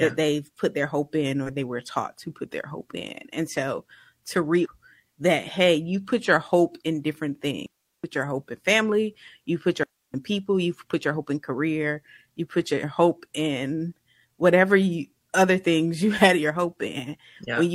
yeah. that they've put their hope in or they were taught to put their hope in and so to that hey you put your hope in different things put your hope in family you put your in people you put your hope in career you put your hope in whatever you other things you had your hope in yeah. when you